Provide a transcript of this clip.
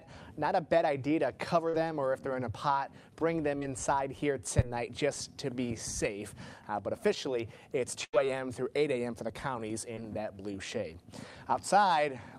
not a bad idea to cover them or if they're in a pot, bring them inside here tonight just to be safe. Uh, but officially, it's 2 a.m. through 8 a.m. for the counties in that blue shade. Outside,